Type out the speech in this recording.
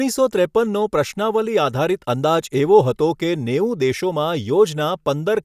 ઓગણીસો ત્રેપનનો પ્રશ્નાવલિ આધારિત અંદાજ એવો હતો કે નેવું દેશોમાં યૉઝના પંદર